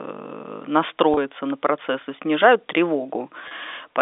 э, настроиться на процессы, снижают тревогу.